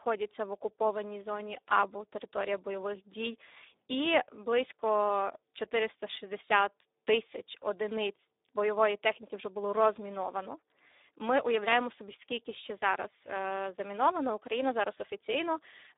знаходяться в окупованій зоні або територія бойових дій, і близько 460 тисяч одиниць бойової техніки вже було розміновано. Ми уявляємо собі, скільки ще зараз е, заміновано. Україна зараз офіційно